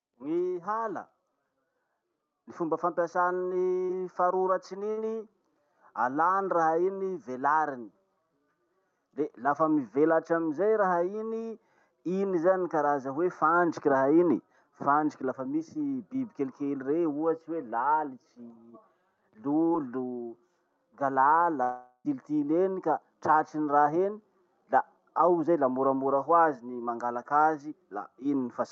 Gny hala! ny fomba fampiasany ny faroratrin'iny: alany raha iny velariny, de lafa mivelatry amizay raha iny, iny zany karaza hoe fandriky raha iny, fandriky lafa misy biby kelikely rey ohatsy hoe lalitsy, lolo, valala mitilitily eny ka tratrin'ny raha iny la ao zay, la moramora hoazy ny mangalak'azy la iny no fa